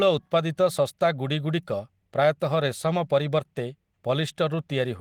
ଉତ୍ପାଦିତ ଶସ୍ତା ଗୁଡ଼ିଗୁଡ଼ିକ ପ୍ରାୟତଃ ରେଶମ ପରିବର୍ତ୍ତେ ପଲିଷ୍ଟରରୁ ତିଆରି